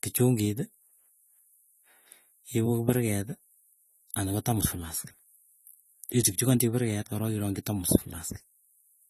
kichungit iipu kipiriket, ana ko thermos flask. Ichukchukanchi kipiriket korok, ironchi thernos flask,